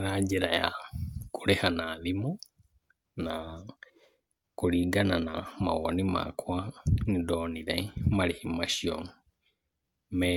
njĩra ya kũrĩha na thimũ, na kũringana na mawoni makwa nĩ ndonire marĩhi macio me